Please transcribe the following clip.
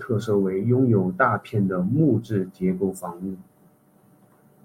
特色为拥有大片的木质结构房屋。